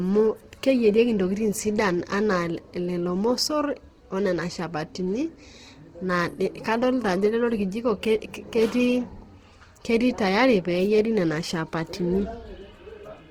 amu keyierieki intokiting sidan anaa lelo msorr enaa nena shapatini naa kadolta ajpo lle orkijiko ke ketii ketii tayari peyieri nana shapatini.